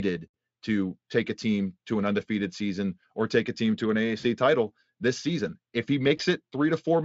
to take a team to an undefeated season or take a team to an AAC title this season. If he makes it three to four